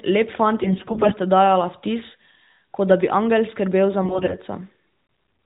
lep fant, in skupaj sta dajala vtis, kot da bi angel skrbel za modreca.